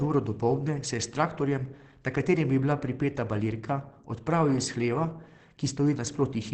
uro dopoldne se je s traktorjem, na katerem je bila pripeta balirka, odpravil iz hleva, ki stoji nasproti